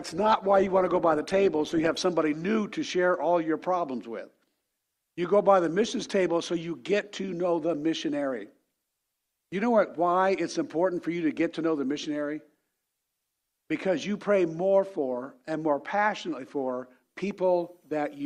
not why you want to go by the table so you have somebody new to share all your problems with. You go by the missions table so you get to know the missionary. You know what, why it's important for you to get to know the missionary? Because you pray more for and more passionately for people that you